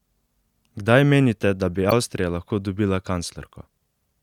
Kdaj menite, da bi Avstrija lahko dobila kanclerko?